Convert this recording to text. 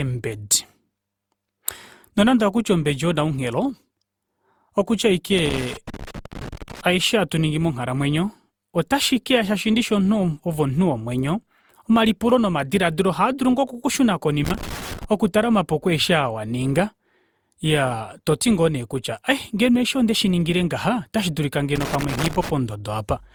eembedi. Nonande hakuti kuya ombedi onaukelo, okutya ashike aishe hatu ningi monghalamwenyo ota shikeya shaashi ndishi ove omunhu womwenyo, omalipulo nomadilaadilo ohaadulu ngoo okukushuna konima okutala omapuko aeshe oo waninga iyaa toti ngoo neekutya ai ngeno osho onde shingile ngaha ota shidulika ngeno pamwe nghipo pondodo aapa,